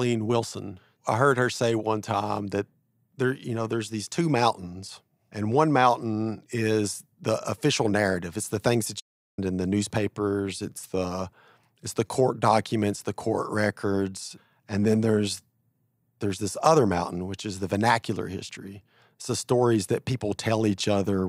Wilson, I heard her say one time that there, you know, there's these two mountains, and one mountain is the official narrative. It's the things that in the newspapers. It's the it's the court documents, the court records, and then there's there's this other mountain, which is the vernacular history. It's the stories that people tell each other